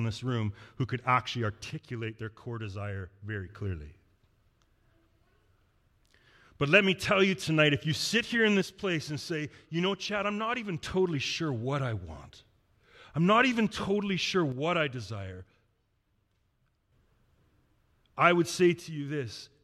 this room who could actually articulate their core desire very clearly. But let me tell you tonight if you sit here in this place and say, you know, Chad, I'm not even totally sure what I want, I'm not even totally sure what I desire, I would say to you this